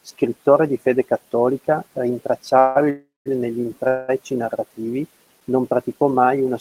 Scrittore di fede cattolica, rintracciabile negli intrecci narrativi, non praticò mai una